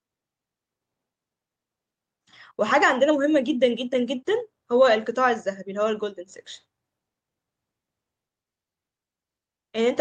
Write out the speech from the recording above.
وحاجة عندنا مهمة جدا جدا جدا هو القطاع الذهبي اللي هو الجولدن سيكشن ان انت